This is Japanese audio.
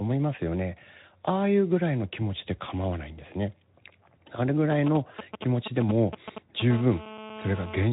思いますよね。ああいうぐらいの気持ちで構わないんですね。あれぐらいの気持ちでも十分それが減